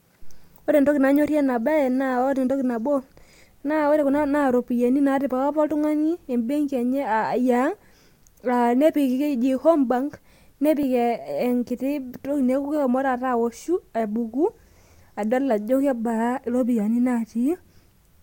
Ore entoki nanyorrie ena bae, na ore entoki nabo, na iropiyiani napika apa oltung'ani ebenki enye yeang',ah nepiki keji homebank ,nepik enkiti toki neeku keshomo taata awoshu, abuku, adol ajo kebaa iropiyiani natii.